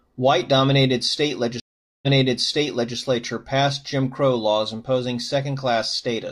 White-dominated state legislatures passed Jim Crow laws imposing second-class status.